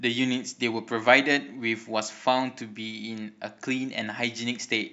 the units they were provided with was found to be in a clean and hygienic state